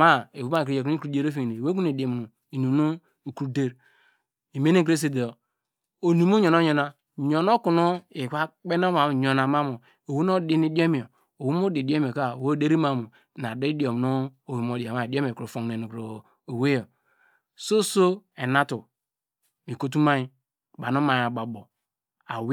ma iyor nu ikro dir te ofiehine inum nu okro devi imene krese inum mu yona yona yorn mu konu iva kpen okonu younan ma mu owei nu odin idiom yor owei odevima ina adu idiom nu owei mu diya soso enatu mikoto mi baw nu mi abow abow